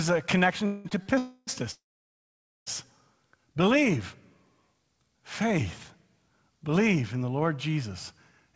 is a connection to pistis. Believe, faith, believe in the Lord Jesus,